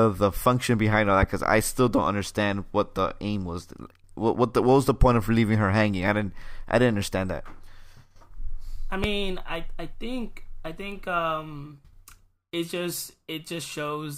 the function behind all that? Because I still don't understand what the aim was. What what, the, what was the point of leaving her hanging? I didn't I didn't understand that. I mean, I I think I think um, it just it just shows